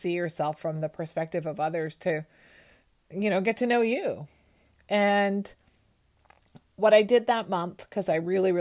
see yourself from the perspective of others to you know get to know you and what i did that month because i really